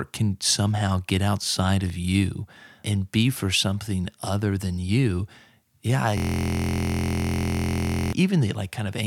can somehow get outside of you and be for something other than you, yeah, I even the like kind of